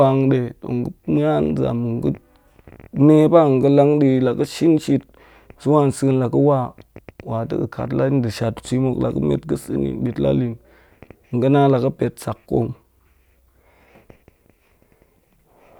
hande tong ga̱ muan zam tong ga̱ ne ba tong ga̱ lang di ga̱ shin shit zuwa sen la ga̱ wa, wa ɗe ga̱ kat la ɗe shat shim hok la ga̱ met ga̱ sa̱ni bit la lin ga̱ na la ga̱ pet sek koom